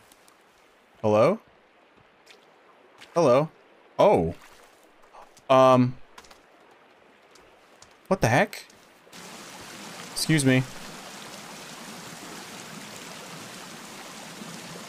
Hello? Hello? Oh. Um, what the heck? Excuse me.